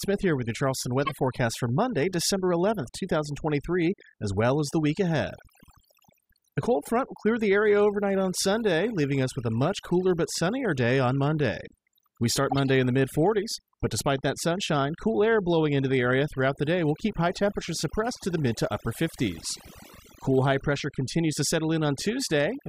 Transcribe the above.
Smith here with your Charleston weather forecast for Monday, December 11th, 2023, as well as the week ahead. A cold front will clear the area overnight on Sunday, leaving us with a much cooler but sunnier day on Monday. We start Monday in the mid 40s, but despite that sunshine, cool air blowing into the area throughout the day will keep high temperatures suppressed to the mid to upper 50s. Cool high pressure continues to settle in on Tuesday,